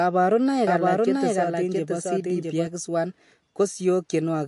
Kabarunaik alak chetesatin chebo CDPX1 ko siok chenwgen